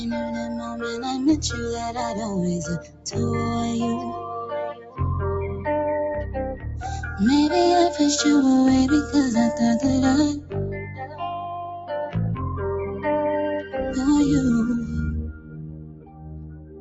knew the moment I met you that I'd always.